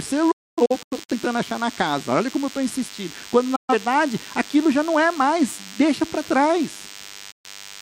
terceiro lugar novo que eu estou tentando achar na casa. Olha como eu estou insistindo. Quando, na verdade, aquilo já não é mais, deixa para trás.